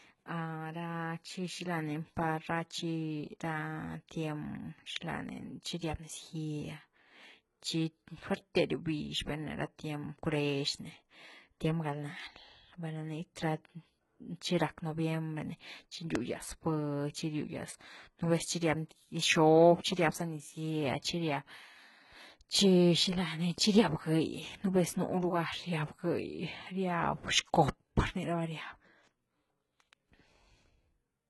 Ra chi xilani par ra chí ra tiem chi riab niz gye, chi fuertas riu bix velmna ra tiem curex ni, tiem gal nald, velna ni ra chi rack noviembre ni chi riugyas vhë chi riugyas, nú vez chi riab gye-xob, chi riab za nix gye, chi riab, chi xilani chi riab gëi, nú vez nú lugar riab gëi riab xcop rninava riab.